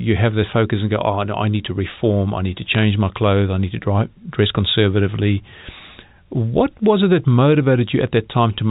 you have the focus and go oh no, I need to reform I need to change my clothes I need to dry, dress conservatively what was it that motivated you at that time to